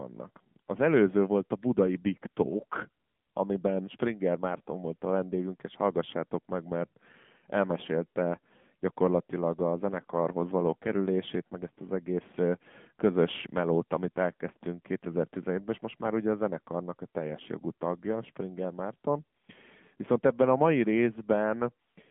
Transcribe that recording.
vannak. Az előző volt a Budai Big Talk, amiben Springer Márton volt a vendégünk, és hallgassátok meg, mert elmesélte gyakorlatilag a zenekarhoz való kerülését, meg ezt az egész közös melót, amit elkezdtünk 2017-ben, és most már ugye a zenekarnak a teljes jogú tagja, Springer Márton. Viszont ebben a mai részben